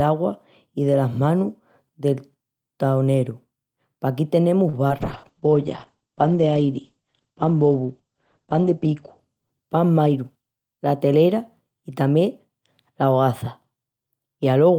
del'augua i delas manus del taoneru. Paquí tenemus barras, bollas, pan d'airi, pan bobu, pan de picu, pan maríu, la telera i tamién la hogaza. I alogu